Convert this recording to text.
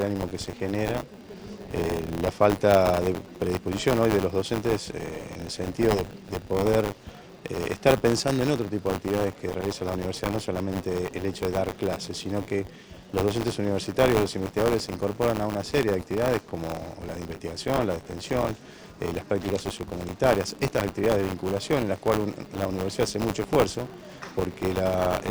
ánimo que se genera, eh, la falta de predisposición hoy de los docentes eh, en el sentido de poder eh, estar pensando en otro tipo de actividades que realiza la universidad, no solamente el hecho de dar clases, sino que los docentes universitarios, los investigadores se incorporan a una serie de actividades como la de investigación, la de extensión, eh, las prácticas sociocomunitarias, estas actividades de vinculación en las cuales la universidad hace mucho esfuerzo porque el